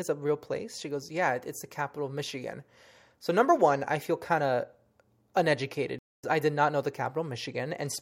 is a real place? She goes, Yeah, it's the capital of Michigan. So number one, I feel kind of uneducated I did not know the capital, Michigan, and